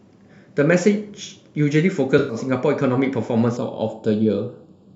the message usually focus Singapore economy performance of the year